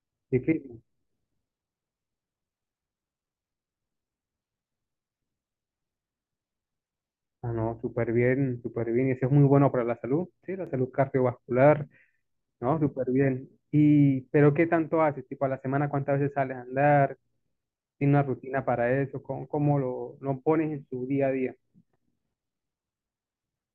Ciclismo. Ah, no, súper bien, súper bien. Y eso es muy bueno para la salud, ¿sí? La salud cardiovascular, ¿no? Súper bien. Y, pero ¿qué tanto haces? Tipo, a la semana, ¿cuántas veces sales a andar? ¿Tiene una rutina para eso? ¿Cómo, cómo lo, lo pones en tu día a día?